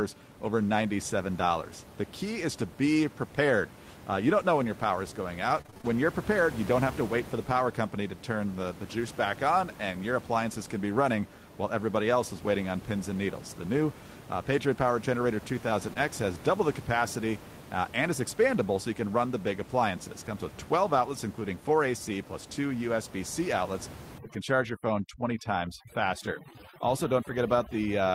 over $97 the key is to be prepared uh, you don't know when your power is going out when you're prepared you don't have to wait for the power company to turn the, the juice back on and your appliances can be running while everybody else is waiting on pins and needles the new uh, patriot power generator 2000x has double the capacity uh, and is expandable so you can run the big appliances comes with 12 outlets including 4ac plus two usb-c outlets that can charge your phone 20 times faster. Also, don't forget about the uh,